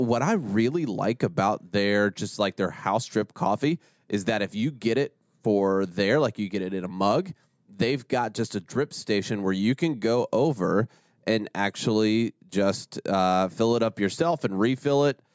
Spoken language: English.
what I really like about their just like their house drip coffee is that if you get it for there, like you get it in a mug, they've got just a drip station where you can go over and actually just uh, fill it up yourself and refill it,